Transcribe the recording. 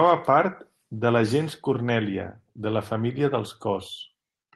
part de la gens Cornèlia, de la família dels Cos.